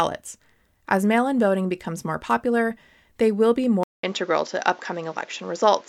ballots. As mail in voting becomes more popular, they will be more integral to upcoming election results,